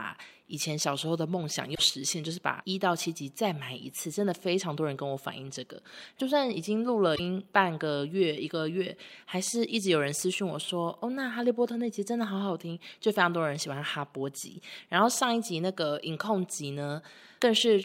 以前小时候的梦想又实现，就是把一到七集再买一次。真的非常多人跟我反映这个，就算已经录了，经半个月一个月，还是一直有人私讯我说：“哦，那《哈利波特》那集真的好好听。”就非常多人喜欢哈波集，然后上一集那个影控集呢，更是